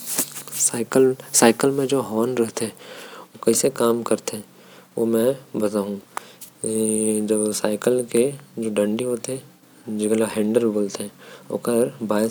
साईकिल के जो घंटी रहते ओ ह कईसे काम करते। की सबसे पहले जो साईकिल के डंडी रहते जेला हैंडल भी कहते। ओकर बाएं